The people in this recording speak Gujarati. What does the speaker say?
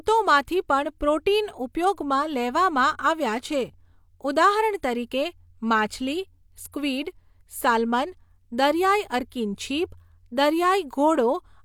સ્રોતોમાંથી પણ પ્રોટીન ઉપયોગમાં લેવામાં આવ્યાં છે, ઉદાહરણ તરીકે માછલી, સ્ક્વિડ, સાલ્મન, દરિયાઈ અર્કીન છીપ, દરિયાઈ ઘોડો,